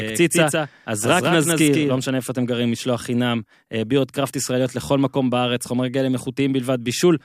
קציצה, אז רק נזכיר, לא משנה איפה אתם גרים, משלוח חינם, אה, בירות קראפט ישראליות לכל מקום בארץ, חומרי גלם איכותיים בלבד, בישול